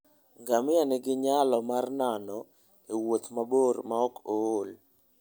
Ngamia nigi nyalo mar nano e wuoth mabor maok ool.